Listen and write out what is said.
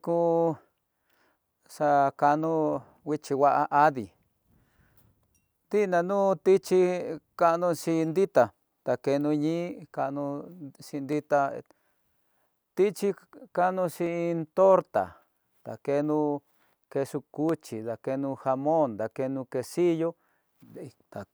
ko xakano, nguixhi ngua adii tina no tichi kano xhin ditá, takeno ñíí kaxhin no xhin ditá tichi kano xhin iin torta dakeno queso cuchi dakeno, dakeno jamón dakeno quesillo,